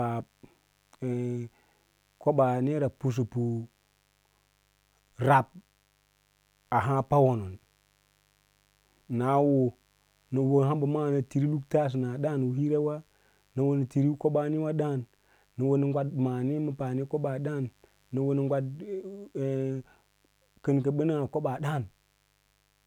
koɓaa naira pusapu rab ahaa pawonon naa wo nə woo hamba maa nə liri luktasəna dǎǎn u hirawa nə wo nə tiri u koɓaame dǎǎn nə wonə gwad mane ma paane kob aa dǎǎ nə wo nə gwad kən ka ɓəna koba ɗǎǎ